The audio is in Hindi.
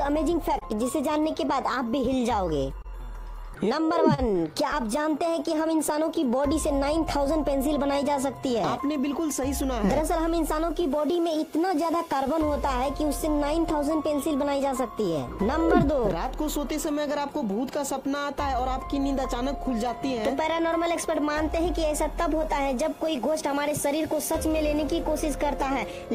अमेजिंग फैक्ट जिसे जानने के बाद आप भी हिल जाओगे नंबर वन क्या आप जानते हैं कि हम इंसानों की बॉडी से 9000 पेंसिल बनाई जा सकती है आपने बिल्कुल सही सुना है दरअसल हम इंसानों की बॉडी में इतना ज्यादा कार्बन होता है कि उससे 9000 पेंसिल बनाई जा सकती है नंबर दो रात को सोते समय अगर आपको भूत का सपना आता है और आपकी नींद अचानक खुल जाती है तो पैरानॉर्मल एक्सपर्ट मानते हैं की ऐसा तब होता है जब कोई गोष्ट हमारे शरीर को सच में लेने की कोशिश करता है